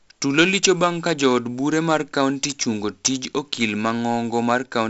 Tulo licho bang ka jood bure mar kaunti chungo tij okil mang'ong'o mar kaunti